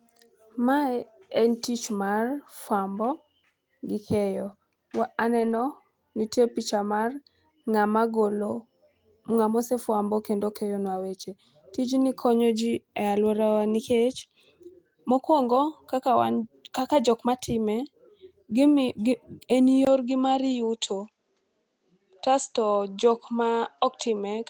Mae en tich mar fwambo gi keyo. Aneno nitie picha mar ng'ama golo ng'amo sefwambo kendo keyo nwa weche . Tijni konyo jii e aluorawa nikech mokwongo kaka wan kaka jok matime gimi en yorgi mar yuto . Kasto jok ma ok time kaka